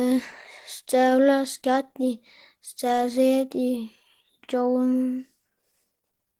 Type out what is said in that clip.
sdzëwu las giat y sdzë zed y c̲h̲owlma.